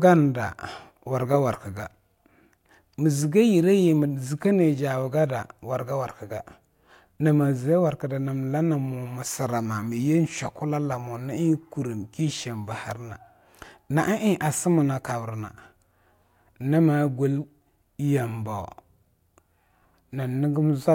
blwuganda wargawakga, mzga yireyi mzke nijawu ganda wagwarkga. Nama ze warkde namla na msrirama na myenshwakwul'ame naneh kurem ke shiem ba harna. Na'a eing asmuna kabrna nyina ma gol yambawa nan nigm zwabba,